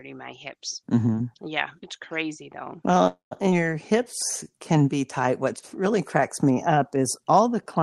of my hips. Mm-hmm. Yeah, it's crazy though. Well, and your hips can be tight. What really cracks me up is all the